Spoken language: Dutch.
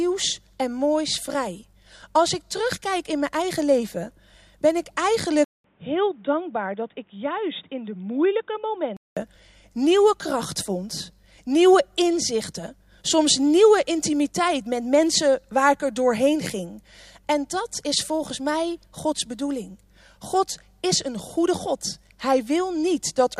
nieuws en moois vrij. Als ik terugkijk in mijn eigen leven, ben ik eigenlijk heel dankbaar dat ik juist in de moeilijke momenten nieuwe kracht vond, nieuwe inzichten Soms nieuwe intimiteit met mensen waar ik er doorheen ging. En dat is volgens mij Gods bedoeling. God is een goede God. Hij wil niet dat